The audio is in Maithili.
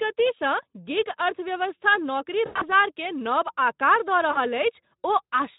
गतिसँ गिग अर्थव्यवस्था नौकरी बाजारकेँ नव आकार दऽ रहल अछि ओ